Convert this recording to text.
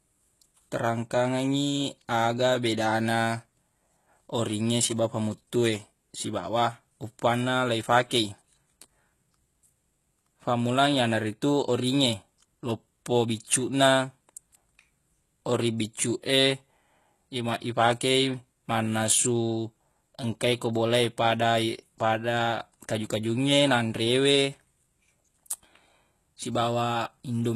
Terangkangengi aga beda na oringnge siba famuttu e sibawa uppa na leifake i fammulang yanaritu oringnge loppo biccuq na oring biccuq e yema- ifakei mannasu engka e ko bola e pada pada kaju-kajungnge nanre we sibawa indomi